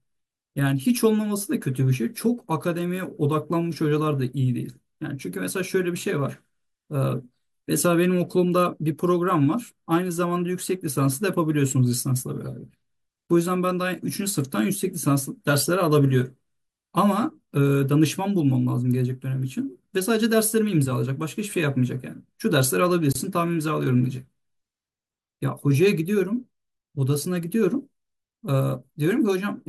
Yani hiç olmaması da kötü bir şey. Çok akademiye odaklanmış hocalar da iyi değil. Yani çünkü mesela şöyle bir şey var. Ee, mesela benim okulumda bir program var. Aynı zamanda yüksek lisansı da yapabiliyorsunuz lisansla beraber. Bu yüzden ben daha 3. sınıftan yüksek lisans dersleri alabiliyorum. Ama e, danışman bulmam lazım gelecek dönem için. Ve sadece derslerimi imzalayacak. Başka hiçbir şey yapmayacak yani. Şu dersleri alabilirsin, tamam imzalıyorum diyecek. Ya hocaya gidiyorum, odasına gidiyorum. Ee, diyorum ki hocam